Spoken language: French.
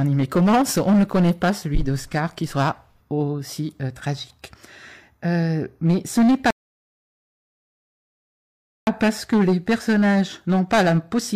animé commence. On ne connaît pas celui d'Oscar qui sera aussi euh, tragique. Euh, mais ce n'est pas parce que les personnages n'ont pas la